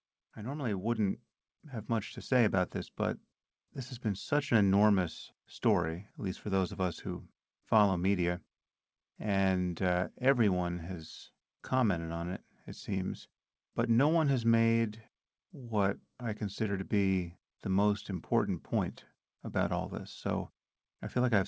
I normally wouldn't have much to say about this, but this has been such an enormous story, at least for those of us who follow media, and uh, everyone has commented on it, it seems. But no one has made what I consider to be the most important point about all this, so I feel like I have